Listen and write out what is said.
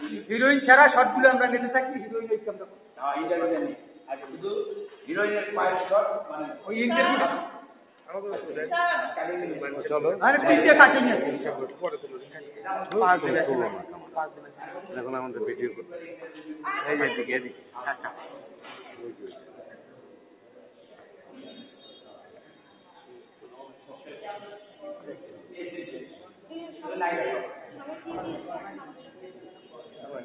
heroine ছাড়া শটগুলো আমরা নিতে থাকি হিরোইন ওইটা আমরা হিরোইনের পায়ের শট মানে ওই ইন্টারভিউ এখন আমাদের ভিডিও করতেছে এদিকে এদিকে হ্যাঁ,